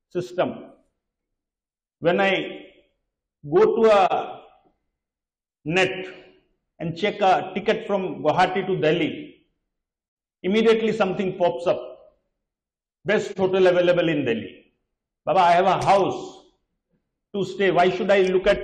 system. When I go to a net and check a ticket from Guwahati to Delhi, immediately something pops up. Best hotel available in Delhi. Baba, I have a house to stay. Why should I look at